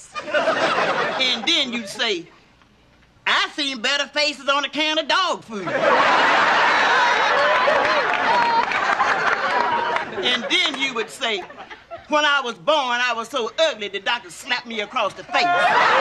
and then you say, I seen better faces on a can of dog food. and then you would say, when I was born, I was so ugly, the doctor slapped me across the face.